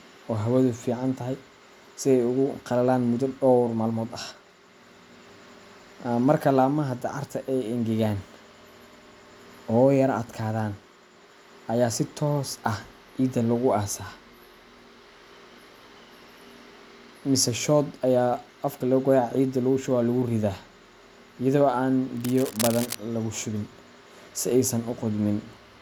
oo hawadu fiican tahay si ay ugu qalalaan muddo dhowr maalmood ah. Marka laamaha dacarta ay engegaan oo yara adkaadaan, ayaa si toos ah ciidda loogu aasaa mise shod ayaa afka lagagoya cida lugushuba luguridaa iyadoo aan biyo badan lagu shubin, si aysan u qudhmin.